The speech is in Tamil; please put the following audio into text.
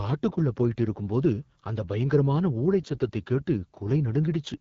காட்டுக்குள்ள போயிட்டு இருக்கும்போது அந்த பயங்கரமான ஊளைச் சத்தத்தைக் கேட்டு குலை நடுங்கிடுச்சு